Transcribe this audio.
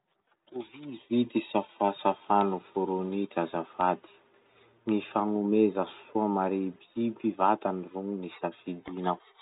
Tohizo ity safasafa noforony ity azafady: " ny fanomeza soa mare biby vatany ro nosafidinao